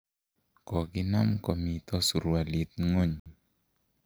kokinam komito surualit ng'ony